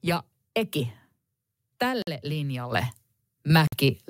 Ja Eki, tälle linjalle mäkin